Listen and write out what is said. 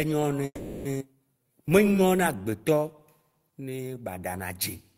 enyo ne me nyo ne agbetɔ be ba ɖana adze,